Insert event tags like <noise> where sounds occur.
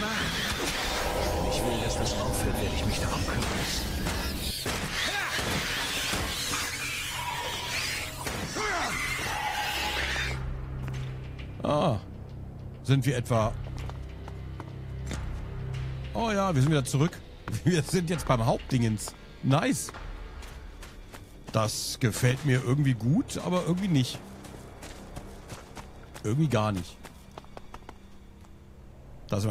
gemacht? Wenn ich will, dass das aufhört, werde ich mich darum kümmern. Ah. ah. Sind wir etwa... Oh ja, wir sind wieder zurück. <laughs> Wir sind jetzt beim Hauptdingens. Nice. Das gefällt mir irgendwie gut, aber irgendwie nicht. Irgendwie gar nicht. Da sind